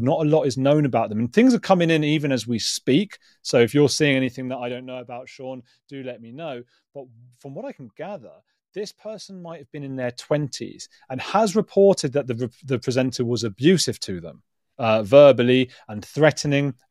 not a lot is known about them. And things are coming in even as we speak. So if you're seeing anything that I don't know about, Sean, do let me know. But from what I can gather, this person might have been in their 20s and has reported that the, the presenter was abusive to them uh, verbally and threatening